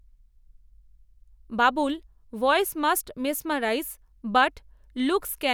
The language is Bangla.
Babul voice must mesmerise, but, looks can